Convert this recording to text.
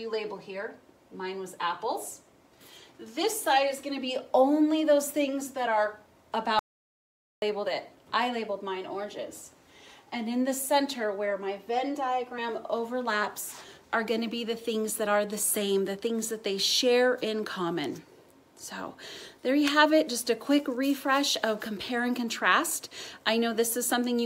you label here, Mine was apples. This side is gonna be only those things that are about labeled it. I labeled mine oranges. And in the center where my Venn diagram overlaps are gonna be the things that are the same, the things that they share in common. So there you have it, just a quick refresh of compare and contrast. I know this is something you